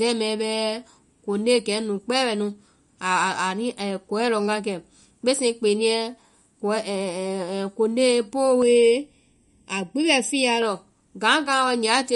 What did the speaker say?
zɛmɛɛ bɛɛ. kondee kɛnu nu kpɛɛ bɛ nu, ai kɔɛ lɔŋ wa kɛ. Kpeseŋkpeniɛ, konde, powoee, a gbi bɛ fiya lɔ. gaŋgaa wae gee a tie